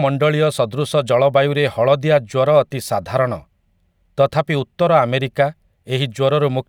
ଗ୍ରୀଷ୍ମମଣ୍ଡଳୀୟ ସଦୃଶ ଜଳବାୟୁରେ ହଳଦିଆ ଜ୍ୱର ଅତି ସାଧାରଣ, ତଥାପି ଉତ୍ତର ଆମେରିକା ଏହି ଜ୍ୱରରୁ